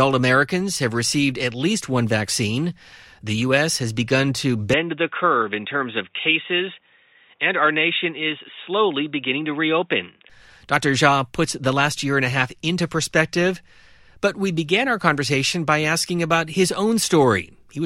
adult Americans have received at least one vaccine. The U.S. has begun to bend the curve in terms of cases, and our nation is slowly beginning to reopen. Dr. Jha puts the last year and a half into perspective, but we began our conversation by asking about his own story. He was